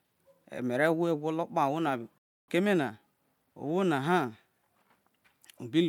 me re wo egwo lo kpaho owho na keme na ohwo na ha obi